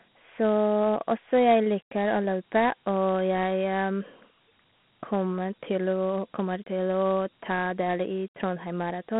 så Og så jeg liker å løpe, og jeg kommer til å kommer til å ta del i Trondheim Maraton